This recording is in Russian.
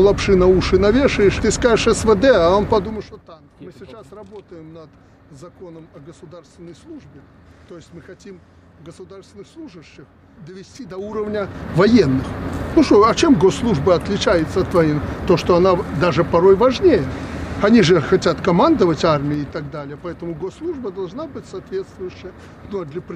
лапши на уши навешаешь, ты скажешь СВД, а он подумает, что танк. Где мы сейчас попал? работаем над законом о государственной службе, то есть мы хотим государственных служащих довести до уровня военных. Ну что, а чем госслужба отличается от военных? То, что она даже порой важнее. Они же хотят командовать армией и так далее, поэтому госслужба должна быть соответствующая. Но для